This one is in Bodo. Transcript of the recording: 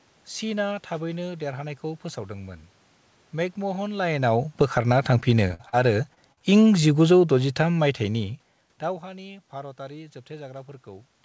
चीनआ थाबैनो देरहानायखौ फोसावदोंमोन, मैकमोहन लाइनआव बोखारना थांफिनो आरो इं 1963 माइथायनि दावहानि भारतयारि जोबथेजाग्राफोरखौ